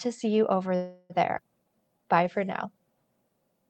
to see you over there. Bye for now.